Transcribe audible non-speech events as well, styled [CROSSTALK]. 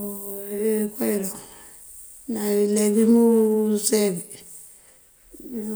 [HESITATION] ikoloŋ, náa leegum useni